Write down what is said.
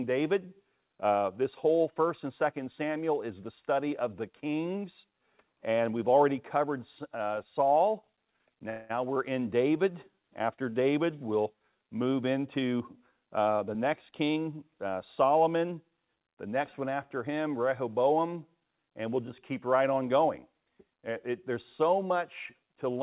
David. Uh, this whole 1st and 2nd Samuel is the study of the kings, and we've already covered uh, Saul. Now we're in David. After David, we'll move into uh, the next king, uh, Solomon, the next one after him, Rehoboam, and we'll just keep right on going. It, uh, it, there's so much to